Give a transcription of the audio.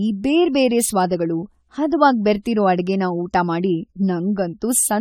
ಬೇರ್ಬೇರೆ ಸ್ವಾದಗಳು ಹದವಾಗ್‌ ಬೆರ್ತಿರೋ ಅಡ್ಗೆನ ಊಟ ಮಾಡಿ ನಂಗಂತೂ